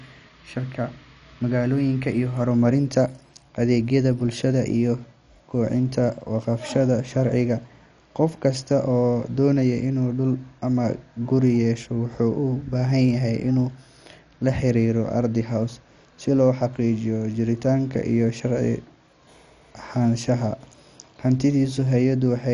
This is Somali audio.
qorsheynta magaalooyinka iyo horumarinta adeegyada bulshada iyada oo ilaalinaysa in hantida dhulka loo qaybiyo si caddaalad ah oo waafaqsan sharciga. Qof kasta oo doonaya inuu dhul ama guri yeesho wuxuu u baahan yahay inuu la xiriiro Ardhi House si loo xaqiijiyo jiritaanka iyo sharci ahaanshaha hantidaas. Hay’addu waxay